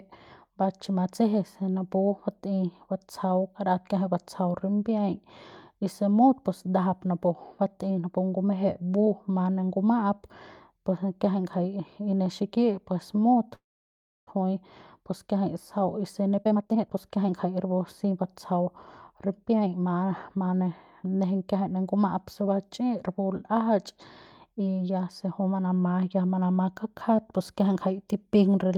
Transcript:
va chi matseje se napu bat'ey batsajau karat kiajay batsajau rimbiay y se mut pus ndajap napu bat'ey napu ngumeje mbu ma ne nguma'ap pus kiajay ngajay ne xiki pus mut juy pus kiajay sau si nepep matejet pus kiajay jay rapu si batsajau rimbiay ma ma ne nguma'ap se va chi'i rapu l'ajax y ya se juy manama ya manamat kakjat pus kiajay ya tipi'iñ re